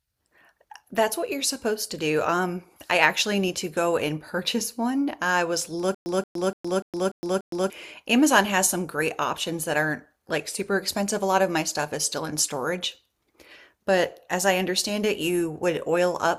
That's what you're supposed to do. Um, I actually need to go and purchase one. I was looking Amazon has some great options that aren't like super expensive. A lot of my stuff is still in storage. But as I understand it, you would oil up